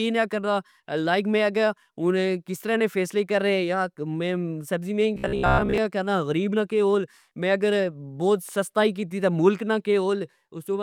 کہ نا کرنا لائک ہن مین اگہ کس طرع نے فیصلے کرنے یا میں سبزی مہنگی ,کرنی آٹا مہنگاکرنا ,غریب نا کہ ہول میں اگر بوت سستائی کیتی تہ ملک نا کہ ہول